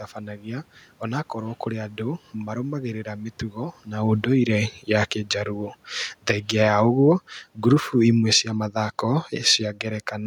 marĩtabanagia ona wakorwo kũrĩ andũ marũgamagĩrĩra mĩtugo na ũndũire ya Kijaluo, thengia ya ũguo grupu imwe cia mathako cia ngerekano